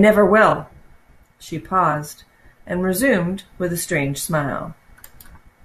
never will!’ She paused, and resumed with a strange smile.